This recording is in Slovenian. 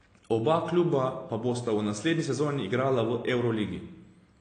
Oba kluba pa bosta v naslednji sezoni igrala v evroligi.